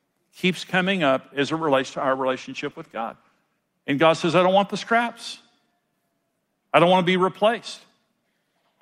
keeps coming up as it relates to our relationship with God. And God says, I don't want the scraps. I don't want to be replaced.